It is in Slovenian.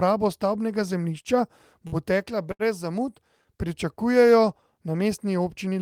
stavbnega zemljišča bo tekla brez zamud, pričakujejo na Mestni občini